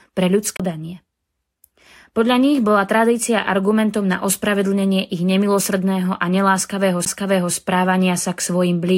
pre ľudské podanie. Podľa nich bola tradícia argumentom na ospravedlnenie ich nemilosrdného a neláskavého správania sa k svojim